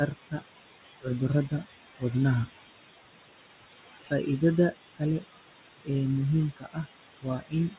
khatarta cudurrada wadnaha. Beetroot sidoo kale wuxuu hoos u dhigi karaa cadaadiska dhiigga, waana sababta ay takhaatiirtu ugu taliyaan in la isticmaalo si joogto ah. Waxa kale oo uu hagaajiyaa shaqada maskaxda iyo xasuusta, gaar ahaan dadka da’da ah, maadaama uu dhiig badan gaarsiiyo maskaxda. Faa’iidada kale ee muhiimka ah waa in